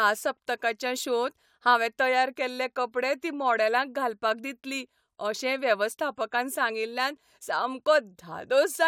सप्तकाच्या शोंत हांवें तयार केल्ले कपडे ती मॉडेलांक घालपाक दितली अशें वेवस्थापकान सांगिल्ल्यान सामको धादोस